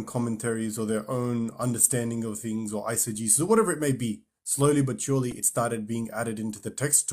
commentaries or their own understanding of things or eisegesis or whatever it may be slowly but surely it started being added into the text to